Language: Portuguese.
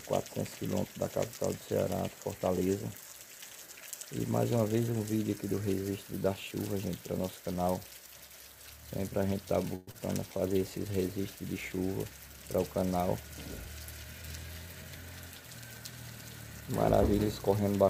400 quilômetros da capital do Ceará, Fortaleza. E mais uma vez um vídeo aqui do registro da chuva, gente, para nosso canal. Sempre a gente tá buscando fazer esses registros de chuva para o canal. Maravilha, escorrendo